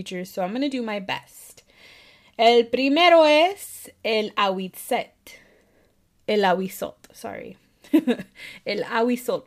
creatures, so I'm going to do my best. El primero es el Ahuitzet el awisot, sorry. el awisot.